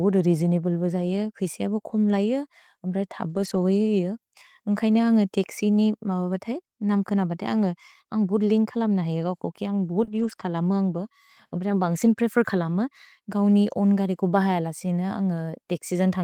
बोदो reasonable ब जैए। फिसेअ ब खोम् लैए। म्प्रए थप सोहे इए इए। उन्कैन अन्ग् तेक्सि नि मम बत इ, नाम् खेन बत इ। अन्ग् बोदो लिन्क् खलम् नहि एगओ। कोकि अन्ग् बोदो उसे खलम अन्ग् ब। म्प्रए बन्ग्सिन् प्रेफेर् खलम। गौ नि ओन्गरि को बहय लसिन। अन्ग् तेक्सि जन्ग्